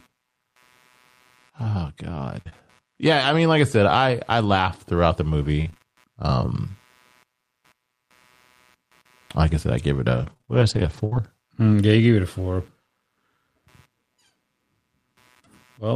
Oh god, yeah. I mean, like I said, I I laughed throughout the movie. Um, like I said, I give it a what did I say a four? Mm, yeah, you gave it a four. Well,